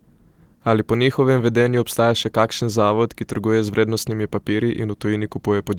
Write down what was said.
Ali po njihovem vedenju obstaja še kakšen zavod, ki trguje z vrednostnimi papirji in v tujini kupuje